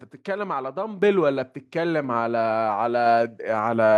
بتتكلم على دمبل ولا بتتكلم على على على